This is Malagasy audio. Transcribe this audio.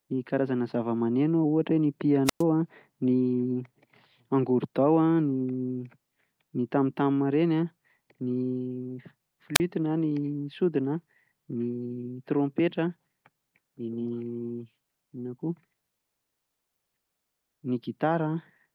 Ny karazana zava-maneno an, ohatra hoe ny piano an, ny, angorodao an, ny tam tam ireny an, ny flute na ny sodina, ny trompetra, inona koa? ny gitara zay.